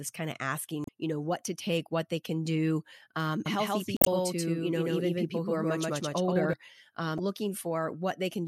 kind of asking you know, what to take, what they can do. Um, healthy people to, you know, even people who are much much older, um, looking for what they can